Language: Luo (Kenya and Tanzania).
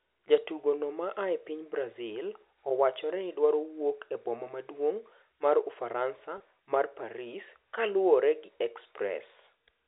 Jatugo no ma aa epiny Brazil owachore ni dwaro wuok e boma maduong' mar ufaransa mar Paris kaluore gi Express